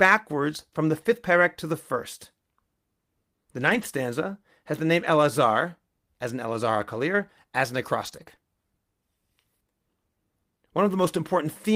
backwards from the fifth parak to the first. The ninth stanza has the name Elazar, as in Elazar HaKalir, as an acrostic. One of the most important themes